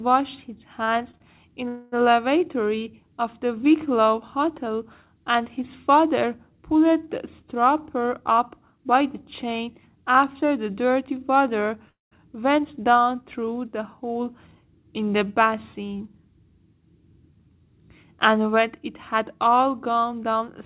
washed his hands in the lavatory of the Wicklow Hotel and his father pulled the strapper up by the chain after the dirty water went down through the hole in the basin. And when it had all gone down